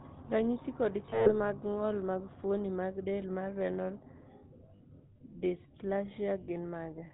ranyisi kod chal mag ng'ol mag fuoni mag del mar Renal dysplasia gin mage?